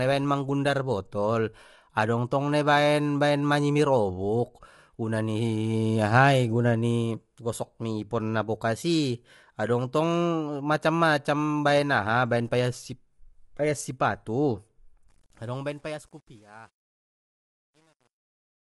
na i baen manggundar botol adong ntong na ibaen baen manyimir obuk guna ni aha guna ni gosok ni ipon na bokas i adong tong macam macam baen aha baen paias si-paias sipatu adong baen paias kupiah ima biasona pala